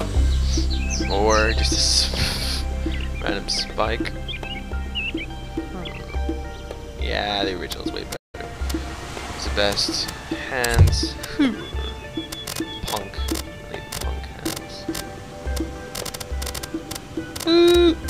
sucks. Or just a random spike. Hmm. Yeah, the original's way better the best. Hands. Punk. I need punk hands.